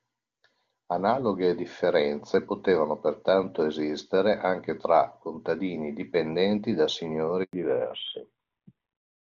Analoghe differenze potevano pertanto esistere anche tra contadini dipendenti da signori diversi.